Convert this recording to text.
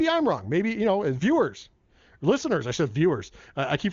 maybe, I'm wrong. Maybe you know, viewers, listeners. I said viewers. Uh, I keep